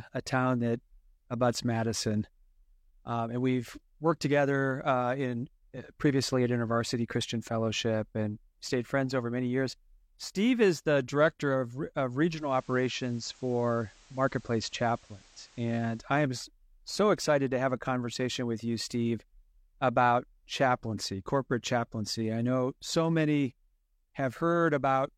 a town that abuts Madison. Um, and we've worked together uh, in uh, previously at InterVarsity Christian Fellowship and stayed friends over many years. Steve is the director of, re- of regional operations for Marketplace Chaplains. And I am so excited to have a conversation with you, Steve, about chaplaincy, corporate chaplaincy. I know so many have heard about